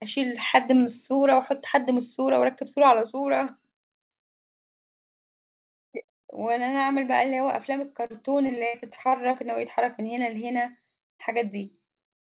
اشيل حد من الصورة واحط حد من الصورة واركب صورة على صورة وان انا اعمل بقى اللي هو افلام الكرتون اللي هي بتتحرك ان هو يتحرك من هنا لهنا الحاجات دي